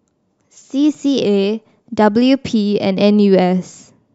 C C A W P and N U S